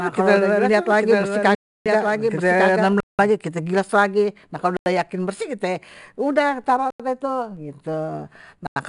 kite lihat lagi bersih kagak, kite rendem lagi kite bilas lagi, nah kalo udah yakin bersih kite udah taro deh tuh, nah